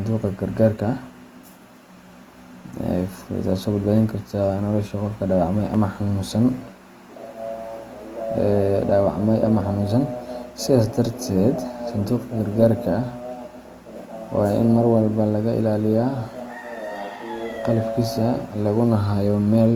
sanduuqa gargarka waa in mar walba laga ilaaliyaa qalabkiisa laguna hayo meel.